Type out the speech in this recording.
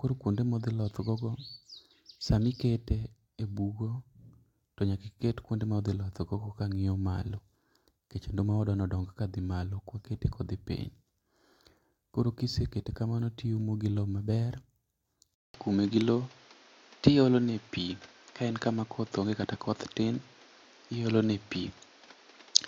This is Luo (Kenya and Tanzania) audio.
koro kuonde modhi loth gogo, sama ikete ebugo to nyaka iket kuonde modhi lothgo go kang'iyo malo nikech nduma wadwani odong kadh malo koro ok kete kodhi piny. Koro ka isekete kamano to iumo gi lowo maber. Tok ume gi lowo o iolo negi pi ka en kama koth onge kata koth tin to iolone pi.